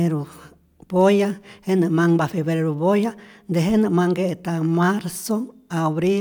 eneru poya, jenä' manhpa febreru boya, tejenä manhke'ta marzu abril